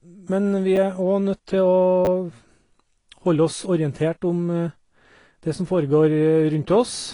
Men vi er óg nødt til å v holde oss orientert om det som foregår rundt oss.